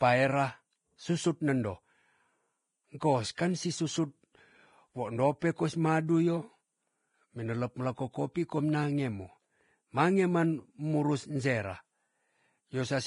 ipaera susut nendo. kos kan si susut wo endope kos maduyo minelep lako kopi kon nangemo. mangeman ngurus sera, yosa